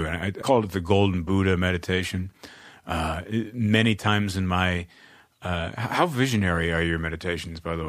and call it the Golden Buddha meditation. Uh, many times in my, uh, how visionary are your meditations, by the